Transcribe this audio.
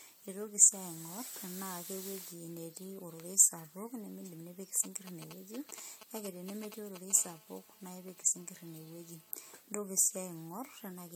eitoki sii aing'or tenaa ke wueji netii ororei sapuk, tenaa ewueji nipik isinkir ine wueji, kake tenemetii ororei sapuk, naa ipik isinkir ine wueji. ntoki sii aing'uraa tenaa